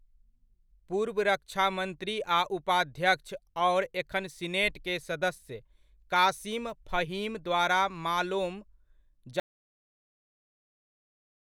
पूर्व रक्षामंत्री आ उपाध्यक्ष आओर एखन सीनेट के सदस्य कासिम फहीम द्वारा मालोम